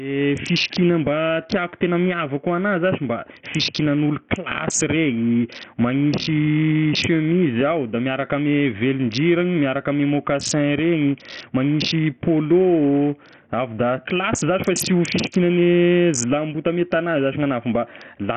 Fisikigna mba tiako tegna mihavaky hoa agnahy zashy mba fisikignan'olo classe regny, magnisy semizy aho, da miaraka ame velon-driragna, miaraka ame mocassin regny, magnisy polo, avy da classe zashy fa sy io fisikignan'ny ziolam-boto ame tagna zashy gn'agnahy fa mba